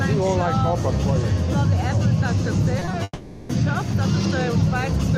naziv online shopa koji je? Zove apple.ch, shop, zato što je u Švajcarskoj,